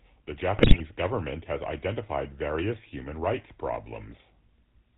the Japanese government has identified various human rights problems.